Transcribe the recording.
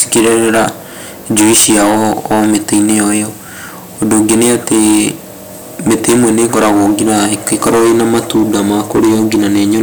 cikĩrerera njui ciao o mĩtĩ-iĩn o ĩyo. Ũndũ ũngĩ nĩ atĩ mĩtĩ ĩmwe nĩ ĩkoragwo nginya nĩĩkoragwo ĩna matunda ma kũrĩo ngina nĩ nyoni